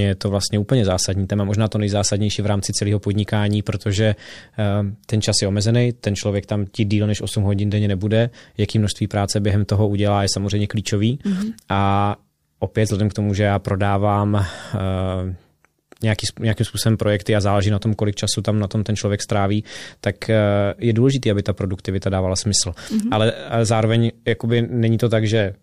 je to vlastně úplně zásadní téma, možná to nejzásadnější v rámci celého podnikání, protože eh, ten čas je omezený, ten člověk tam ti díl než 8 hodin denně nebude, jaký množství práce během toho udělá je samozřejmě klíčový mm-hmm. a opět vzhledem k tomu, že já prodávám eh, nějaký, nějakým způsobem projekty a záleží na tom, kolik času tam na tom ten člověk stráví, tak eh, je důležité, aby ta produktivita dávala smysl. Mm-hmm. Ale, ale zároveň jakoby není to tak, že